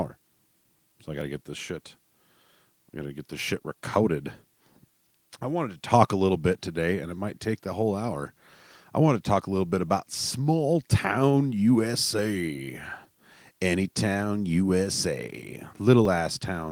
hour. So I got to get this shit. I got to get this shit recoded. I wanted to talk a little bit today, and it might take the whole hour. I want to talk a little bit about small town USA. Any town USA. Little ass towns,